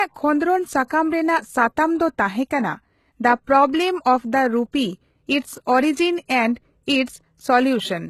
ᱠᱷᱚᱸᱫᱨᱚᱱ ᱥᱟᱠᱟᱢ ᱨᱮᱱᱟᱜ ᱥᱟᱛᱟᱢ ᱫᱚ ᱛᱟᱦᱮᱸ ᱠᱟᱱᱟ, ''the problem of the rupee its origin and its solution".